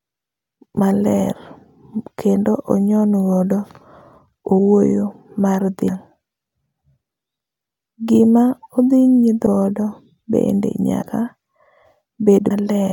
maler kendo onyon godo owuoyo mar dhiang. Gima odhi nyiedho godo bende nyaka bed maler.